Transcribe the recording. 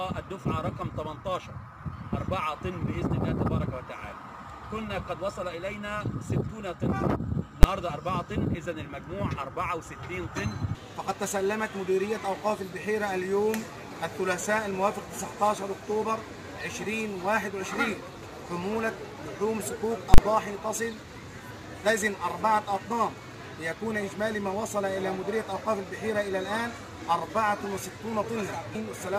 الدفعة رقم 18 4 طن بإذن الله تبارك وتعالى كنا قد وصل إلينا 60 طن النهاردة 4 طن إذا المجموع 64 طن فقد تسلمت مديرية أوقاف البحيرة اليوم الثلاثاء الموافق 19 أكتوبر 2021 حمولة لحوم سكوك أضاحي تصل تزن أربعة أطنان ليكون إجمالي ما وصل إلى مديرية أوقاف البحيرة إلى الآن 64 طنة السلام